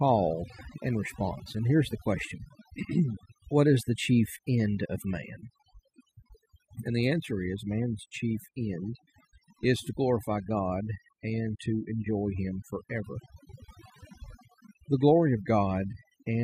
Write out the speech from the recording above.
call and response. And here's the question What is the chief end of man? And the answer is man's chief end is to glorify God and to enjoy Him forever. The glory of God and